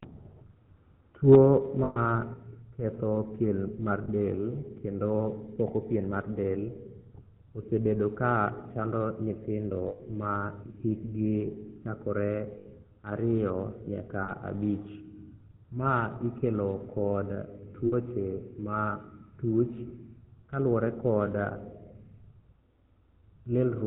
Tuo ketho pien mar delmkendo poko pien mar del osebedo kachando nyithindo ma hikgi chaore ariyo nyaka abich. Ma ikelo kod tuoche ma tuch kaluwore kod lilruok